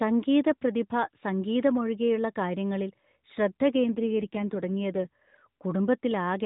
സംഗീത പ്രതിഭ സംഗീതം ഒഴികെയുള്ള കാര്യങ്ങളില്‍ ശ്രദ്ധ കേന്ദ്രീകരിക്കാൻ തുടങ്ങിയത് കുടുംബത്തിലാകെ